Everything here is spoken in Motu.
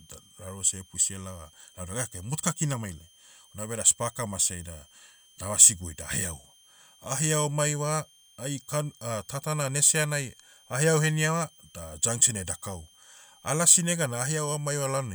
da raruosi ehepusi elaova. Lauda oeke motuka kina amailaia. Unabeda spaka maseaida, davasi gui daheau. Aheau maiva, ai kan- tatana neseanai, aheau heniava, da junction ai dakau. Alasi neganai aheau amaiva laonai,